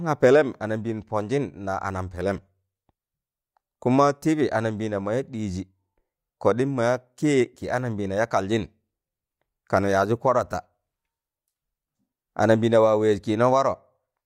pẹlẹm anambẹẹn pọnijịn na anan pẹlẹm kuma tịbị anambịịna mọya ɗịịjị kọɗịm mọya kẹ kị anambịịna mọya kaljịn kanụ yaajị kwadata anambịịna waa wẹẹz kịịnọ warọ